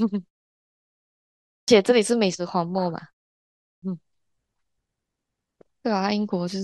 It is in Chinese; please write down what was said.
且这里是美食荒漠嘛。对啊，英国就